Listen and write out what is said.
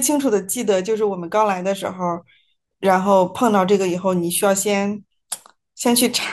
清楚的记得，就是我们刚来的时候，然后碰到这个以后，你需要先先去查